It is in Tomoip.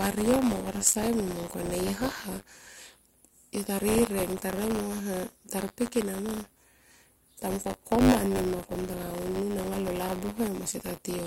var yo ma, varsae yo ma mo i mungkone i haha yo tarireng mo haha tarpek enama ta mungkone kamanima komtaunun alo labuhe mo kosieta tiou